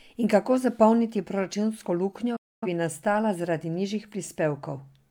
In kako zapolniti proračunsko luknjo, bi nastala zaradi nižjih prispevkov?